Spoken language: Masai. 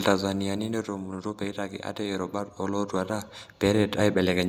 ltanzaniani netomonutuo peitaki ate irubat olotwata peret aibelekenyaki